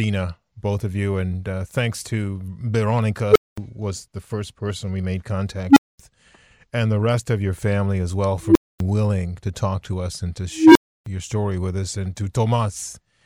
Cristina, both of you. And uh, thanks to Veronica, who was the first person we made contact with, and the rest of your family as well for willing to talk to us and to your story with us. And to Tomas,